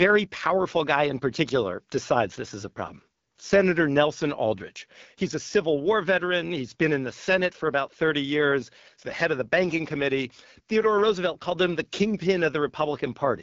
very powerful guy in particular decides this is a problem. Senator Nelson Aldrich. He's a Civil War veteran. He's been in the Senate for about 30 years. He's the head of the Banking Committee. Theodore Roosevelt called him the kingpin of the Republican Party.